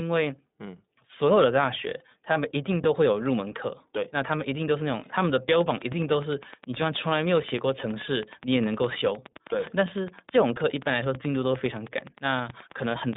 为，嗯，所有的大学他们一定都会有入门课，对，那他们一定都是那种他们的标榜一定都是，你就算从来没有写过城市，你也能够修。对，但是这种课一般来说进度都非常赶，那可能很